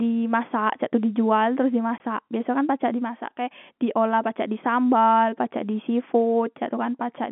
di masak cak tu dijual teros dimasak biaso kan pacak dimasakke di olah pacak di sambal pacak di sifood cak tu kan pacak